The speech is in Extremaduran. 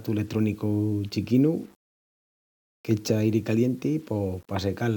letrónicu chiquinu qu’echa airi calienti pos pa secá’l